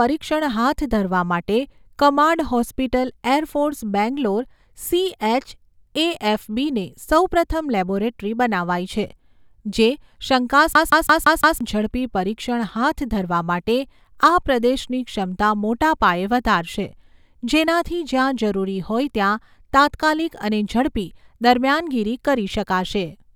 પરીક્ષણ હાથ ધરવા માટે command hospital air force Bangalore CHAFB ને સૌપ્રથમ લેબોરેટરી બનાવાઈ છે, જે શંકાસ્પદ ઝડપી પરીક્ષણ હાથ ધરવા માટે આ પ્રદેશની ક્ષમતા મોટા પાયે વધારશે, જેનાથી જ્યાં જરૂરી હોય ત્યાં તાત્કાલિક અને ઝડપી દરમિયાનગીરી કરી શકાશે.